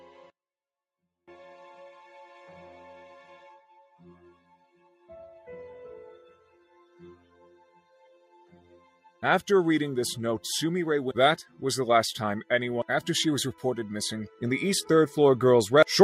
After reading this note, Sumire that was the last time anyone after she was reported missing in the East Third Floor Girls Rest,